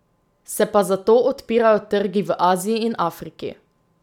Se pa zato odpirajo trgi v Aziji in Afriki.